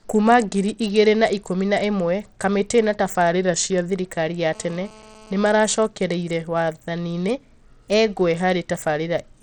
kuma ngiri igĩrĩ na ikũmi na imwe, kamĩtĩ na tabarĩra cĩa thirikari ya tene nimaracokereirĩe wathaninĩ, engwe harĩ tabarĩra